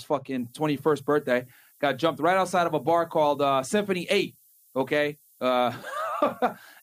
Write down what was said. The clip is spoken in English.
fucking 21st birthday. Got jumped right outside of a bar called uh, Symphony 8, okay? Uh,